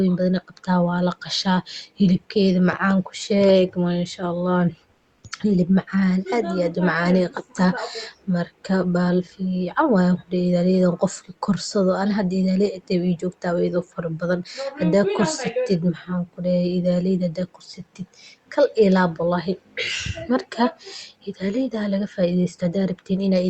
badan ayey leyihin walaqasha ,xilibkeda macan ku sheg masha ALLAH .Xilib macan aad iyo aad u macan ayey qabta maac waye ayan kudehe idholeydan ruxi korsado ,aniga hada gurigey ba i jogta igo fara badan ,maxan kudehe idholeyda hadi korsatid kol iyo lab waye aniga hada gurigey ii jogan, marka idhaleyda halaga faideysto hadad rabtin inaad